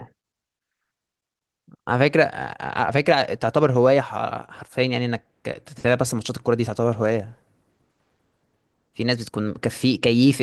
على فكرة على فكرة تعتبر هواية ح- حرفيا يعني انك تتابع بس ماتشات الكورة دي تعتبر هواية في ناس بتكون كفي كيفة